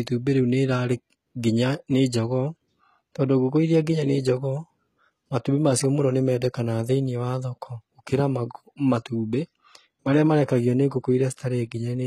itumbĩ rĩu nĩ ĩrarĩ nginye nĩ njogoo, tondũ ngũkũ iria nginye nĩ njogoo matumbĩ macio mũno nĩmendekenaga thĩiniĩ wa thoko gũkĩra matumbĩ marĩa marekagio nĩ ngũkũ iria citarĩ nginye nĩ